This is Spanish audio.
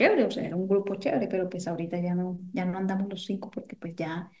chévere, o sea, era un grupo chévere, pero pues ahorita ya no, ya no andamos los cinco porque pues ya,